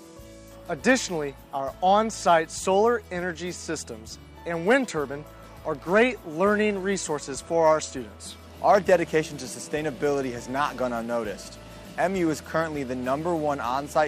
Additionally, our on-site solar energy systems and wind turbine are great learning resources for our students. Our dedication to sustainability has not gone unnoticed. MU is currently the number one on-site